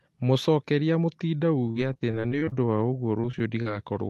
Mũcokeria Mutinda uuge ati nanĩũndũ wa ũguo rũciũ ndĩgakorũo